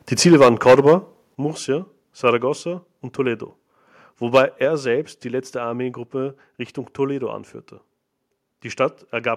Die Ziele waren Cordoba, Murcia, Saragossa und Toledo, wobei er selbst die letzte Armeegruppe Richtung Toledo anführte. Die Stadt ergab